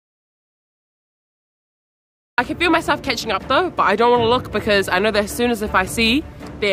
I can feel myself catching up though, but I don't want to look because I know that as soon as if I see them,